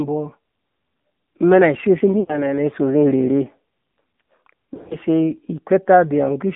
unbɔ umena isei isi mi nɛ ni iso izi irherhe umen iki isei ikwɛr utadi ha